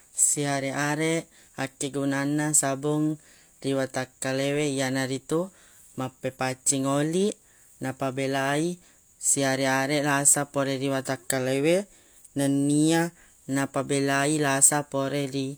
Siareq-areq akkegunanna sabung ri watakkalewe iyanaritu mappepaccing oli napabela i siareq-areq lasa pore li watakkalawe nennia napabela i lasa pore li